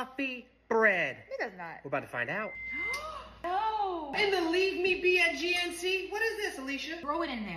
fluffy bread. It does not. We're about to find out. no. In the Leave Me Be at GNC. What is this, Alicia? Throw it in